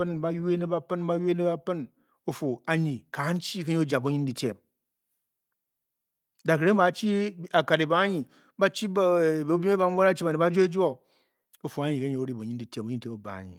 ba-yuu ene ba-pin anyi kanchi ke nyi o-ja bunyin dyitiem. dat erenghe ba-chii, a kad e-bě anyi, ba chi bo-o-biem ébè ambu, mbu bu-da chi baned ba juo, ejuo, o-fuu, anyi nke nyi o-ri bunyindyi tiem bunyindyitiem buba anyi.